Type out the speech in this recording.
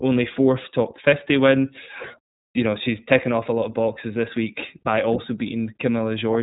only fourth top fifty win. You know, she's ticking off a lot of boxes this week by also beating Camila Giorgi